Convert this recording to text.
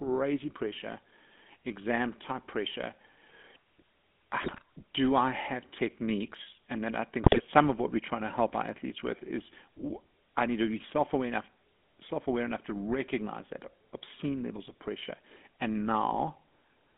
crazy pressure, exam type pressure, ah, do I have techniques? And then I think that some of what we're trying to help our athletes with is I need to be self aware enough, self aware enough to recognize that obscene levels of pressure. And now,